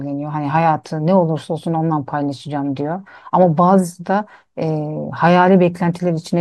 evleniyor. Hani hayatı ne olursa olsun ondan paylaşacağım diyor. Ama bazı da e, hayali beklentiler içine